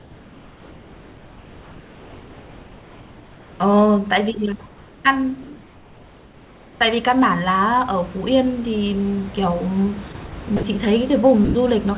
Ờ tại vì là ăn Tại vì căn bản là ở Phú Yên thì kiểu ừm, chị thấy cái, cái vùng du lịch nó